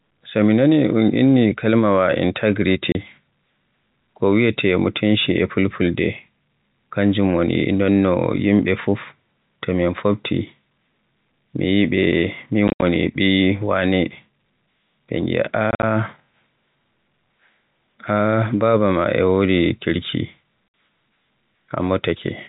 So mi nani un inni kalimaawa "integrity" ko wiyeete mutunci e Fulfulde, ko waraata kanjum woni non yimɓe fuf so mi yi'i min woni ɓiy wane, sey ɓe aa, aa baba maaɗa e wodi kirki e motaake.